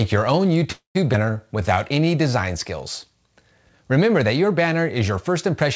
your own YouTube banner without any design skills. Remember that your banner is your first impression